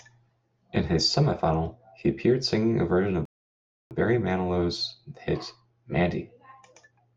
In his semi-final, he appeared singing a version of Barry Manilow's hit, "Mandy".